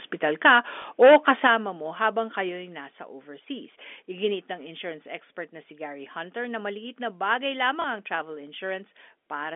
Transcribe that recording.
maospital ka o kasama mo habang kayo'y nasa overseas. Iginit ng insurance expert na si Gary Hunter na maliit na bagay lamang ang travel insurance para